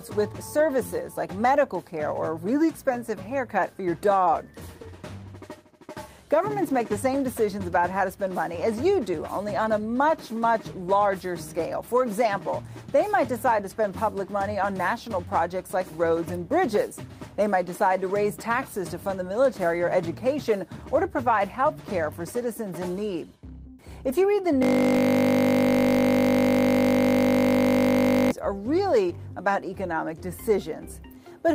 with services, like medical care or a really expensive haircut for your dog. Governments make the same decisions about how to spend money as you do, only on a much, much larger scale. For example, they might decide to spend public money on national projects like roads and bridges. They might decide to raise taxes to fund the military or education or to provide health care for citizens in need. If you read the news are really about economic decisions. But